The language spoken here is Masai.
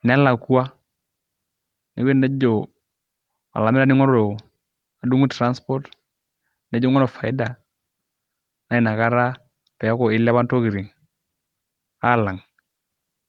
nelakua neeku enejo olamirani adunku transport nejo aingoru faida naa nakata eeku ilepa intokitin alang'